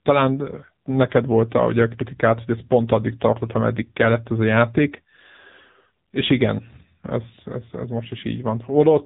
talán neked volt a, ugye a kritikát, hogy ez pont addig tartott, ameddig kellett ez a játék, és igen, ez, ez, ez most is így van. Holott,